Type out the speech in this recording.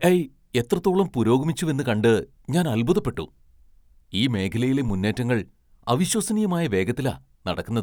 എത്രത്തോളം പുരോഗമിച്ചുവെന്ന് കണ്ട് ഞാൻ അത്ഭുതപ്പെട്ടു. ഈ മേഖലയിലെ മുന്നേറ്റങ്ങൾ അവിശ്വസനീയമായ വേഗത്തിലാ നടക്കുന്നത്.